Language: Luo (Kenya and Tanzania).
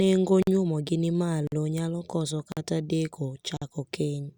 nengo nyuomogi ni malo nyalo koso kata deko chako keny.